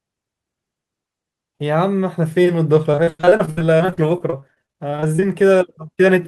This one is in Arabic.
يا عم احنا فين من الدخلة خلينا في اللي هناكله بكرة عايزين كده كده